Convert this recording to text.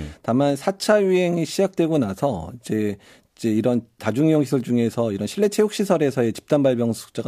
다만 4차 유행이 시작되고 나서 이제 이제 이런 다중이용 시설 중에서 이런 실내 체육 시설에서의 집단 발병 숫자가